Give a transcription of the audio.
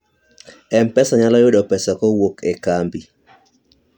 mpesa nyalo yudo pesa kowuok e kambi